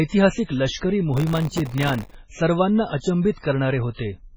ऐतिहासिक लष्करी मोहिमांचे ज्ञान सर्वांना अचंबित करणारे होते.